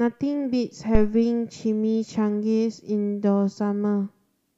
nothing beats having Chimichangas in the summer